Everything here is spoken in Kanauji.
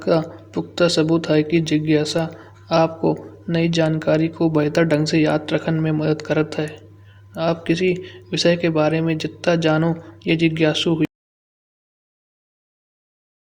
का पुख्ता सबूत है। जिज्ञासा आपको नई जानकारी को बेहतर ढंग से याद रखने में मदद करता है। आप किसी विषय के बारे में जितना जानो यह जिज्ञासु हुई